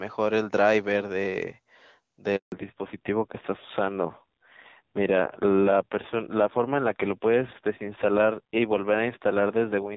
mejor el driver de, del dispositivo que estás usando. Mira, la perso- la forma en la que lo puedes desinstalar y volver a instalar desde